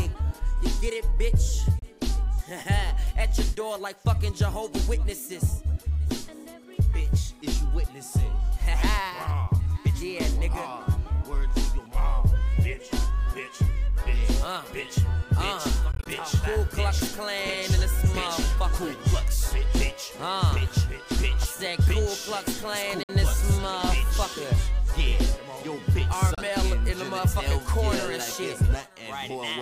You get it, bitch? At your door like fucking Jehovah Witnesses. Bitch, is you Listen. yeah, nigga. Words to your mom. Bitch, bitch, bitch, uh, bitch, uh, bitch, Kool Klux Klan in this motherfucker. Ku bitch, uh, bitch, bitch, said Kool Klux Klan in this motherfucker. Yeah, yo, bitch, Armel in the motherfucker shit. right now.